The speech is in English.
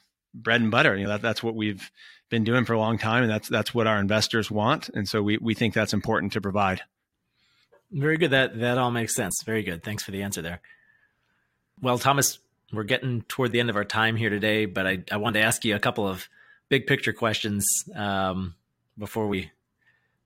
bread and butter you know that that's what we've been doing for a long time and that's that's what our investors want and so we we think that's important to provide very good that that all makes sense very good thanks for the answer there well thomas we're getting toward the end of our time here today, but I, I wanted to ask you a couple of big picture questions um, before we